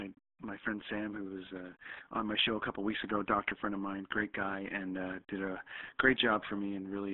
my friend Sam, who was uh, on my show a couple weeks ago, doctor friend of mine, great guy, and uh, did a great job for me and really